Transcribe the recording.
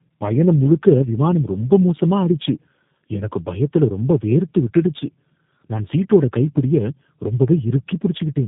பயணம் முழுக்க விமானம் ரொம்ப மோசமா ஆடிச்சு. எனக்கு பயத்துல ரொம்ப வேர்த்து விட்டுடுச்சு, நான் சீட்டோட கைப்பிடிய ரொம்பவே இறுக்கி புடிச்சுக்கிட்டேன்.